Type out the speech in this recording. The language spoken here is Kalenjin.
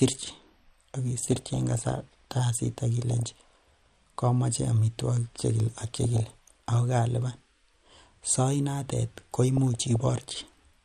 ilenchi kamache amituakik chekile ak chekile. Ako kaluban sait notet koimuch ibairch